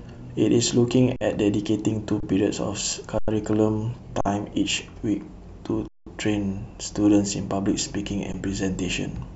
IT is looking at dedicating two periods curriculum time each week to train students in public speaking and presentation